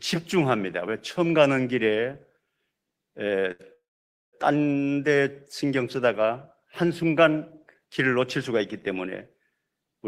집중합니다. 왜 처음 가는 길에 딴 데 신경 쓰다가 한순간 길을 놓칠 수가 있기 때문에